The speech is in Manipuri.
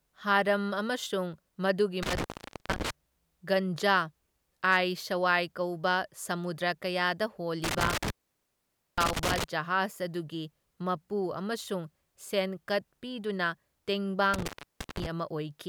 ꯔꯍꯝ ꯑꯃꯁꯨꯡ ꯃꯗꯨꯒꯤ ꯒꯟꯖ ꯑꯥꯏ ꯁꯋꯥꯏ ꯀꯧꯕ ꯁꯃꯨꯗ꯭ꯔ ꯀꯌꯥꯗ ꯍꯣꯜꯂꯤꯕ ꯖꯍꯥꯖ ꯑꯗꯨꯒꯤ ꯃꯄꯨ ꯑꯃꯁꯨꯡ ꯁꯦꯟꯀꯠ ꯄꯤꯗꯨꯅ ꯇꯦꯡꯕꯥꯡꯕ ꯑꯃ ꯑꯣꯏꯈꯤ꯫